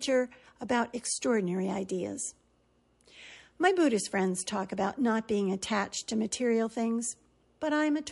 feature about extraordinary ideas. My Buddhist friends talk about not being attached to material things, but I'm a